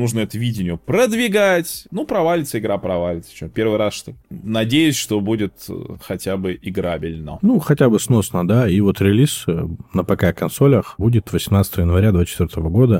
нужно это видение продвигать. Ну, провалится игра, провалится. Что, первый раз, что Надеюсь, что будет э, хотя бы играбельно. Ну, хотя бы сносно, да. И вот релиз э, на ПК-консолях будет 18 января 2024 года.